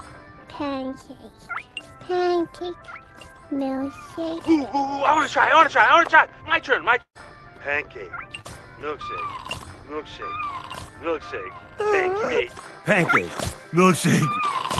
pancake, pancake, milkshake. Ooh, ooh, I wanna try, I wanna try, I wanna try. My turn, my turn. Pancake. Milkshake. Milkshake. Milkshake. Pancake. Pancake. Milkshake.